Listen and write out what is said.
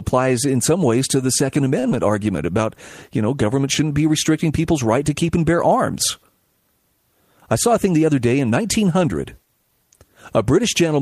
applies in some ways to the Second Amendment argument about you know government shouldn't be restricting people's right to keep and bear arms. I saw a thing the other day in 1900. A British gentleman